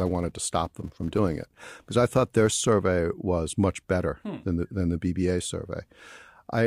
I wanted to stop them from doing it because I thought their survey was much better hmm. than the, than the BBA survey. I